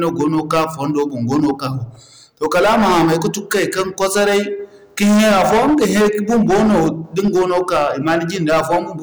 no goono ka. To kala a ma haamay ka tun kay kin kwasaray, afooyaŋ ga heŋ bunbo no din goono ka, i ma ni jinda